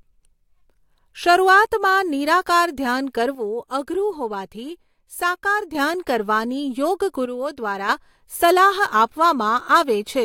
શરૂઆતમાં નિરાકાર ધ્યાન કરવું અઘરું હોવાથી સાકાર ધ્યાન કરવાની યોગગુરૂઓ દ્વારા સલાહ આપવામાં આવે છે.